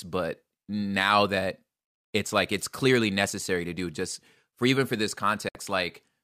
but now that it's like it's clearly necessary to do just for even for this context like